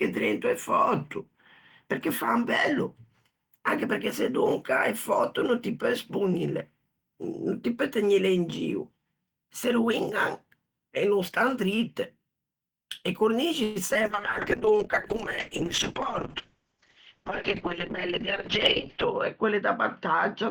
drento e föto, perché fan bello, anche perché sedonca e föto no ti peu espoñile, no ti peu tegnile in gio, se roiñan e no stan drite. E cornixi servan anche donca comme un suppòrto. Pöi gh'é quelle belle de argento, e quelle da battaggia